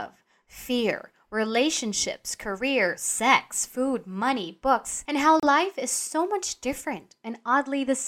fear, relationships, career, sex, food, money, books, and how life is so much different and oddly the